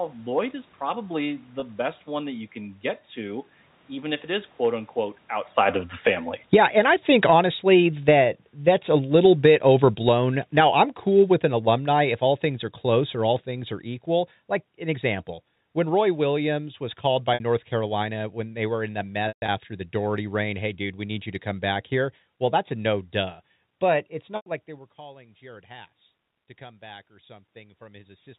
involved, Lloyd is probably the best one that you can get to, even if it is quote unquote outside of the family. Yeah. And I think honestly that that's a little bit overblown. Now, I'm cool with an alumni if all things are close or all things are equal. Like an example, when Roy Williams was called by North Carolina when they were in the mess after the Doherty reign, hey, dude, we need you to come back here. Well, that's a no duh. But it's not like they were calling Jerod Haase to come back or something from his assistant